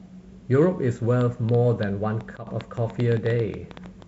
Europe is worth more than one cup of coffee a day